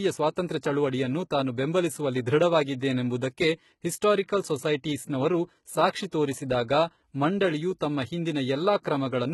ಸ್ವಾತಂತ್ರ್ಯ ಚಳವಳಿಯನ್ನು ತಾನು ಬೆಂಬಲಿಸುವಲ್ಲಿ ದೃಢವಾಗಿದ್ದನೆಂಬುದಕ್ಕೆ ಹಿಸ್ಟಾರಿಕಲ್ ಸೊಸೈಟೀಸ್ನವರು ಸಾಕ್ಷಿ ತೋರಿಸಿದಾಗ, ಮಂಡಳಿಯು ತಮ್ಮ ಹಿಂದಿನ ಎಲ್ಲಾ ಕ್ರಮಗಳನ್ನು